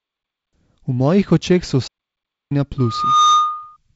V mojih očeh so vsa plusi.